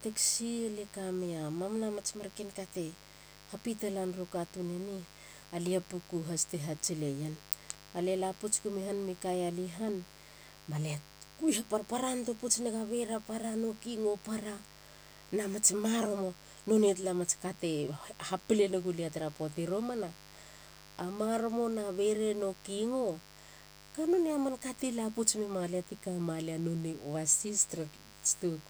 taxi. li kamei a mamana mats marken ka te hapita laneriu katun eni. alia puku has ti hatsileien ba lie la pouts gumu han. mi kaia li han ba lie kui ha parparan tua pouts nega bera para no kingo para na mats maromo. nonei tala matska te ha pile negulia tara puati romana. A maromo na bere no kingo ga nonei a manka ti lapouts mema lia ti kama lia nonei overseas tarat tokui